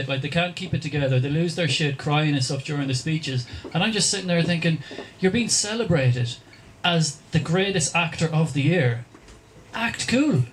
Like they can't keep it together. They lose their shit crying and stuff during the speeches. And I'm just sitting there thinking, you're being celebrated as the greatest actor of the year. Act cool.